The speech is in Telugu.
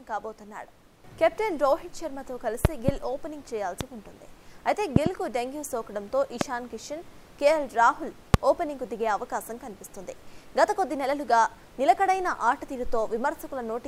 కాబోతున్నాడు కెప్టెన్ రోహిత్ శర్మతో కలిసి గిల్ ఓపెనింగ్ చేయాల్సి ఉంటుంది అయితే గిల్ కు డెంగ్యూ సోకడంతో ఇషాన్ కిషన్ కేఎల్ రాహుల్ ఓపెనింగ్ దిగే అవకాశం కనిపిస్తుంది గత కొద్ది నెలలుగా నిలకడైన ఆట తీరుతో విమర్శకుల నోటికి